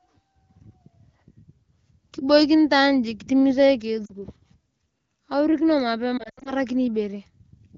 kibakin haan jik kitimisa eke esukul. Aurikinio mapema ningarakin ibere